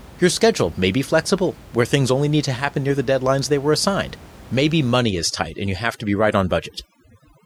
Your schedule may be flexible, where things only need to happen near the deadlines they were assigned. Maybe money is tight and you have to be right on budget.